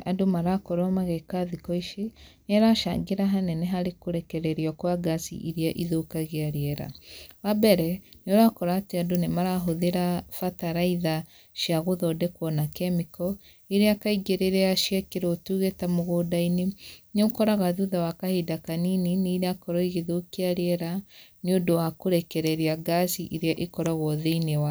andũ marakorwo magĩka thikũ lci, nĩracangĩra hanene harĩ kũrekereria kwa ngaci iria ithũkagia rĩera, wa mbere, nĩ ũrakora atĩ andũ nĩ marahũthĩra bataraitha cia gũthondekwo na kemiko, iria kaingĩ rĩrĩa ciekĩrwo tuge ta mũgũnda-inĩ, nĩ ũkoraga thutha wa kahinda kanini nĩirakorwo igĩthũkia rĩera, nĩ ũndũ wa kũrekereria ngaci ĩrĩa ĩkoragwo thĩinĩ